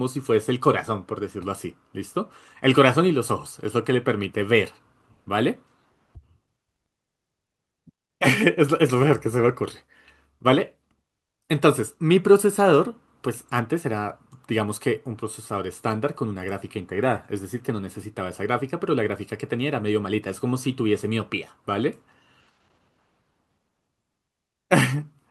si fuese el corazón, por decirlo así, ¿listo? El corazón y los ojos, es lo que le permite ver, ¿vale? Es lo, es lo mejor que se me ocurre, ¿vale? Entonces, mi procesador, pues antes era, digamos que un procesador estándar con una gráfica integrada. Es decir, que no necesitaba esa gráfica, pero la gráfica que tenía era medio malita. Es como si tuviese miopía, ¿vale?